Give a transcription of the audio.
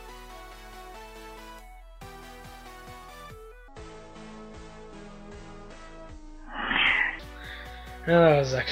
that was actually